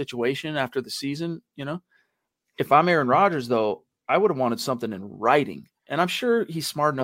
situation after the season, you know. If I'm Aaron Rodgers, though, I would have wanted something in writing. And I'm sure he's smart enough